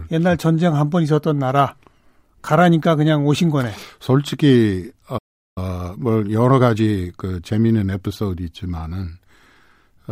옛날 전쟁 한 번 있었던 나라. 가라니까 그냥 오신 거네. 솔직히 어뭐 여러 가지 그 재미있는 에피소드 있지만은